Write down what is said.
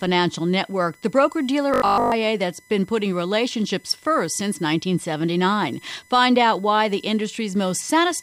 Financial Network, the broker dealer RIA that's been putting relationships first since 1979. Find out why the industry's most satisfied